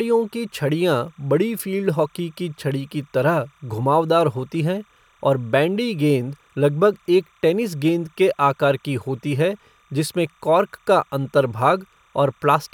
की छड़ियाँ बड़ी फ़ील्ड हॉकी की छड़ी की तरह घुमावदार होती हैं और बैंडी गेंद लगभग एक टेनिस गेंद के आकार की होती है जिसमें कॉर्क का अन्तर्भाग और प्लास्टिक